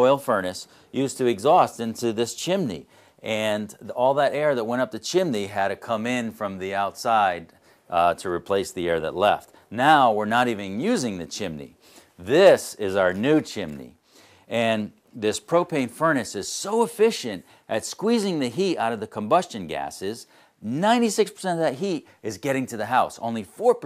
oil furnace used to exhaust into this chimney. And all that air that went up the chimney had to come in from the outside uh, to replace the air that left. Now we're not even using the chimney. This is our new chimney. And this propane furnace is so efficient at squeezing the heat out of the combustion gases, 96% of that heat is getting to the house. Only 4%